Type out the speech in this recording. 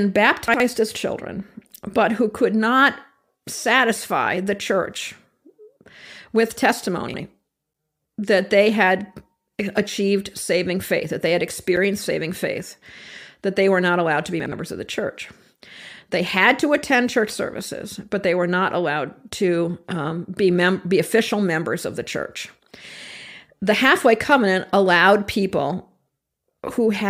baptized as children, but who could not satisfy the church with testimony that they had achieved saving faith, that they had experienced saving faith, that they were not allowed to be members of the church. They had to attend church services, but they were not allowed to um, be, mem- be official members of the church. The halfway covenant allowed people who